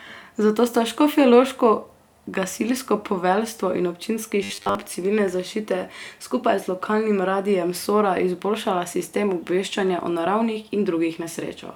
Zato sta škofjeloško gasilsko poveljstvo in občinski štab civilne zaščite skupaj z lokalnim Radiem Sora izboljšala sistem obveščanja o naravnih in drugih nesrečah.